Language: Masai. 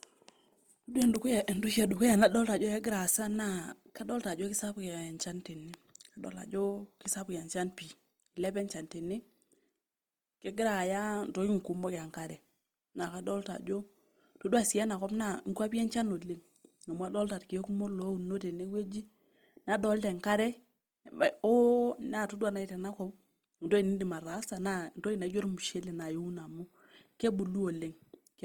Oore entoki e dukuya nagira aadol naa kadolta ajo kaisapuk enchan teene. Adol aajo eilepa enchan tene, aisapuk enchan teene, kegira aaya intokitin kuumok enkare. Naa kadolta aajo, itoduaa sii eena kop aajo ikwapi enchan oleng' amuu adolta irkeek kumok ounot teene wueji, nadolta enkare, naa itoduaa naaji teena kop naa entoki naijo ormushele ninye iun amuu kebulu oleng.